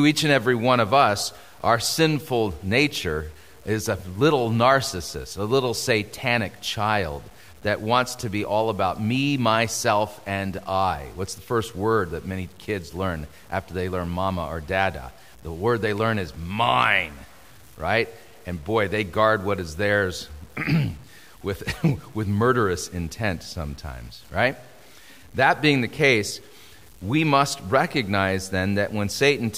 each and every one of us, our sinful nature is a little narcissist, a little satanic child that wants to be all about me, myself, and I. What's the first word that many kids learn after they learn mama or dada? The word they learn is mine, right? and boy, they guard what is theirs with, with murderous intent sometimes, right? That being the case, we must recognize then that when Satan